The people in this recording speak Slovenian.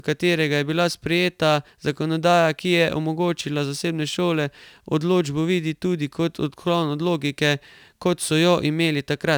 katerega je bila sprejeta zakonodaja, ki je omogočila zasebne šole, odločbo vidi tudi kot odklon od logike, kot so jo imeli takrat.